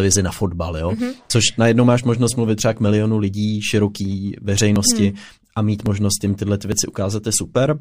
televizi na fotbal, jo? Mm-hmm. Což najednou máš možnost mluvit třeba k milionu lidí, široký veřejnosti mm-hmm. a mít možnost jim tyhle ty věci ukázat je super.